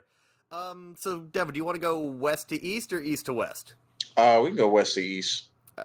Um, so, Devin, do you want to go west to east or east to west? Uh, we can go west to east. Uh,